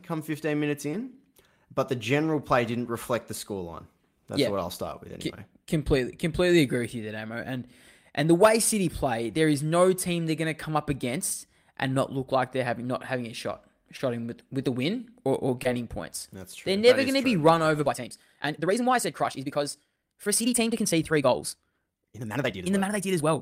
come 15 minutes in, but the general play didn't reflect the scoreline. That's yeah. what I'll start with anyway. C- completely, completely agree with you there, Amo. And and the way City play, there is no team they're going to come up against and not look like they're having not having a shot, shot in with with the win or, or gaining points. That's true. They're never going to be run over by teams. And the reason why I said crush is because for a City team to concede three goals in the manner they did, in well. the manner they did as well,